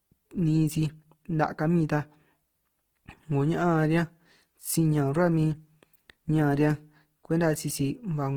niin sij 'na' kamin ta 'ngo ña'an riñanj si ñaan nin' rruhua min ñaan riñanj kwenta sisi ba 'ngo